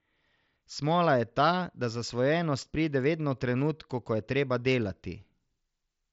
Smola je ta, da zasvojenost pride vedno v trenutku, ko je treba delati.